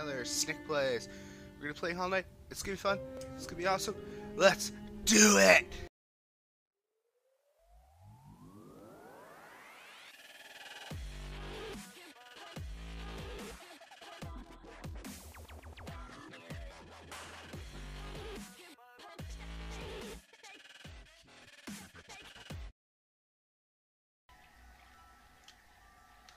another Snick Plays. We're gonna play Hollow Knight. It's gonna be fun. It's gonna be awesome. Let's do it!